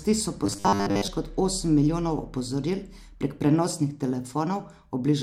so poslale več kot osem milijonov opozoril prek prenosnih telefonov o